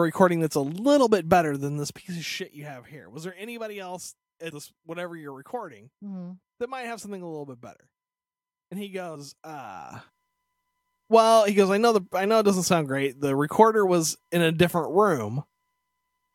recording that's a little bit better than this piece of shit you have here? Was there anybody else at this whatever you're recording mm-hmm. that might have something a little bit better?" And he goes, Uh, well, he goes, "I know the I know it doesn't sound great. The recorder was in a different room